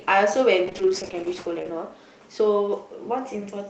I also went through secondary school and all so what's important